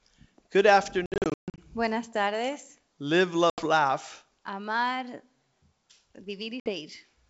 Good afternoon. Buenas tardes. Live, love, laugh. Amar, vivir y reír.